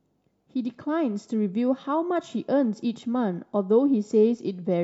he declines to reveal how much earns each month although he says it